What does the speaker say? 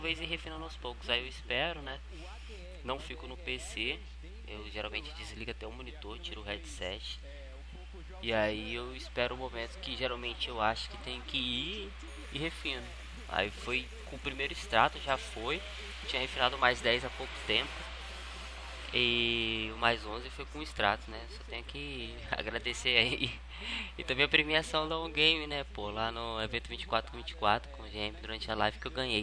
talvez ir refinando aos poucos. Aí eu espero, né? Não fico no PC, eu geralmente desligo até o monitor, tiro o headset. E aí eu espero o momento que geralmente eu acho que tem que ir e refino. Aí foi com o primeiro extrato, já foi. Tinha refinado mais 10 há pouco tempo. E o mais 11 foi com o extrato, né? Só tenho que agradecer aí. E também a premiação da On Game, né? Pô, lá no evento 24/24 com o GM durante a live que eu ganhei.